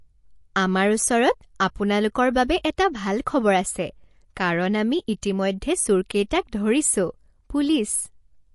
আমাৰ ওচৰত আপোনালোকৰ বাবে এটা ভাল খবৰ আছে কাৰণ আমি ইতিমধ্যে চোৰকেইটাক ধৰিছোঁ। পুলিচ